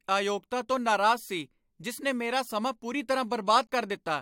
ਅਯੋਗਤਾ ਤੋਂ ਨਾਰਾਜ਼ ਸੀ ਜਿਸ ਨੇ ਮੇਰਾ ਸਮਾਂ ਪੂਰੀ ਤਰ੍ਹਾਂ ਬਰਬਾਦ ਕਰ ਦਿੱਤਾ।